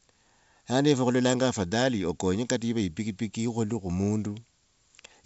yani efwe khulolanga afadhali okonye kate niiva epikipiki ikhale khumundu,